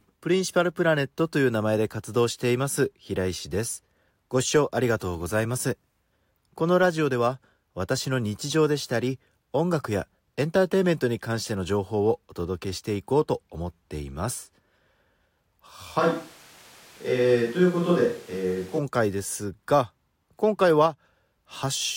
プリンシパルプラネットという名前で活動しています、平石です。ご視聴ありがとうございます。このラジオでは、私の日常でしたり、音楽やエンターテインメントに関しての情報をお届けしていこうと思っています。はい。えー、ということで、えー、今回ですが、今回は、ハッシ